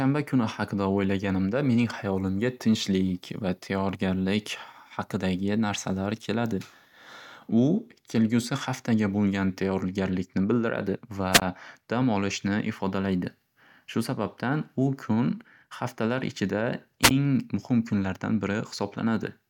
kuni haqida o'ylaganimda mening hayolimga tinchlik va tayyorgarlik haqidagi narsalar keladi. U kelgusi haftaga bo'lgan tayyorgarlikni bildiradi va dam olishni ifodalaydi. Shu sababdan u kun haftalar ichida eng muhim kunlardan biri hisoblanadi.